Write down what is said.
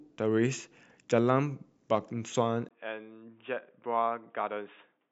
Terrace Jalan Bangsawan and Jedburgh Gardens